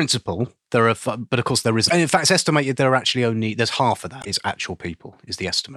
principle, there are, but of course, there isn't. And in fact, it's estimated there are actually only there's half of that is actual people is the estimate.